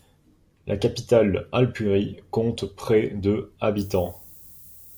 La capitale Alpuri compte près de habitants.